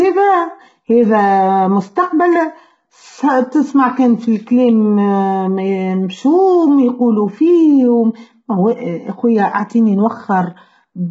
هاذا إذا مستقبل سا تسمع كان في الكلام ماا يمشوم ويقولو فيه و يا أخويا عطيني نوخر